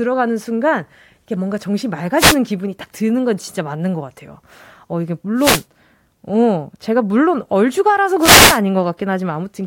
들어가는 순간 이게 뭔가 정신 맑아지는 기분이 딱 드는 건 진짜 맞는 것 같아요. 어, 이게 물론, 어, 제가 물론 얼주가라서 그런 건 아닌 것 같긴 하지만 아무튼